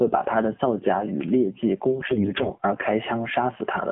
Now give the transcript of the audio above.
把他的造假与劣迹公之于众而开枪杀死她的